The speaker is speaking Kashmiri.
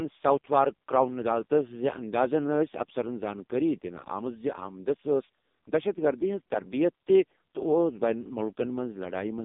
، ساوُتھ وارک کرٛاوُن عدالتس زِانٛدازن ٲس افسَرن زانٛکٲری دِنہٕ آمٕژ زِ احمدس ٲس دہشت گردی ہِنٛز تربِیت تہِ تہٕ اوس بین مُلکن منز ، لَڑایہِ منٛز